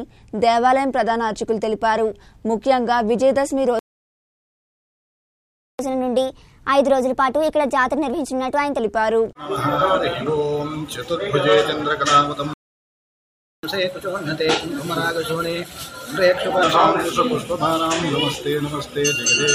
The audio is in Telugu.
దేవాలయం ప్రధాన అర్చకులు తెలిపారు ముఖ్యంగా విజయదశమి రోజున నుండి ఐదు రోజుల పాటు ఇక్కడ జాతర నిర్వహించనున్నట్టు ఆయన తెలిపారు